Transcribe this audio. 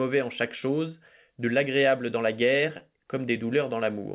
mauvais en chaque chose, de l'agréable dans la guerre, comme des douleurs dans l'amour.